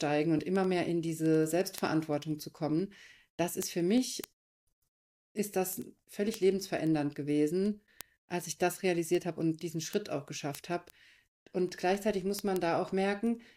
und immer mehr in diese Selbstverantwortung zu kommen, das ist für mich, ist das völlig lebensverändernd gewesen, als ich das realisiert habe und diesen Schritt auch geschafft habe. Und gleichzeitig muss man da auch merken,